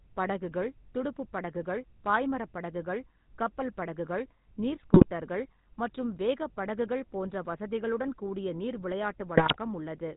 படகுகள், துடுப்புப் படகுகள், பாய்மரப் படகுகள், கப்பல் படகுகள், நீர் ஸ்கூட்டர்கள் மற்றும் வேகப் படகுகள் போன்ற வசதிகளுடன் கூடிய நீர் விளையாட்டு வளாகம் உள்ளது.